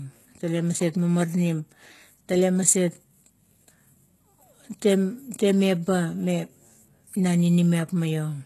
tle maset maranim, tale maset te-temba na ninimiap maiong.